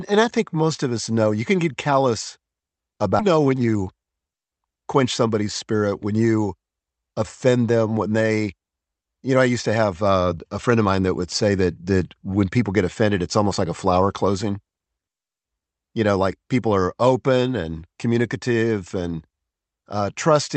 and I think most of us know you can get callous about know when you quench somebody's spirit, when you offend them, when they, you know, I used to have uh, a friend of mine that would say that that when people get offended, it's almost like a flower closing. You know, like people are open and communicative and uh,